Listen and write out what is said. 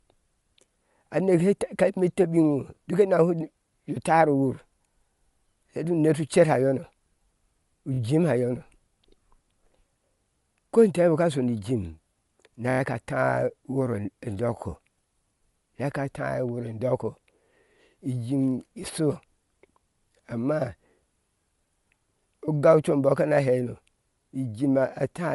oner kene tebi iŋo duk enaŋ eŋo duk shujeu u tar uwur ati uner shu ceha yɔno u jim ha yɔɔ ko inte ŋo ka shoni i jim uneka a tai iwor endɔko uneka tai iwor endɔk o ijim isho amma ogau com enbɔɔ kana hei no ijim ataa